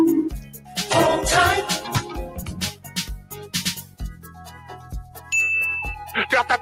shut